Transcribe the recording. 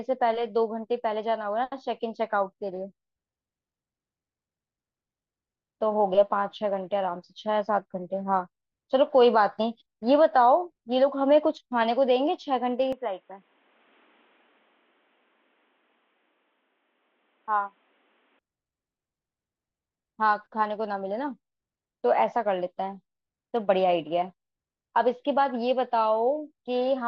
से पहले दो घंटे पहले जाना होगा ना चेक इन चेकआउट के लिए तो हो गया पाँच छह घंटे आराम से छह सात घंटे हाँ चलो कोई बात नहीं ये बताओ ये लोग हमें कुछ खाने को देंगे छह घंटे की फ्लाइट में हाँ हाँ खाने को ना मिले ना तो ऐसा कर लेते हैं तो बढ़िया आइडिया है अब इसके बाद ये बताओ कि